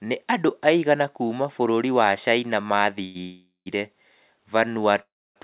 Nĩ andũ aigana a kuuma bũrũri wa Caina maathire Vanuatu